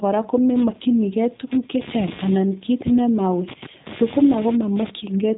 kora komemokyinikee tuguk chechang anan kit nemauii sukuma komomokyin keen